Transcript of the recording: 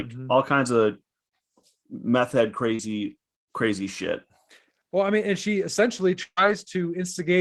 mm-hmm. all kinds of meth head crazy, crazy shit. Well, I mean, and she essentially tries to instigate